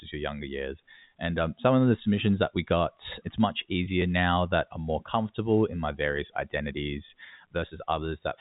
your younger years?" And um, some of the submissions that we got, it's much easier now that I'm more comfortable in my various identities versus others that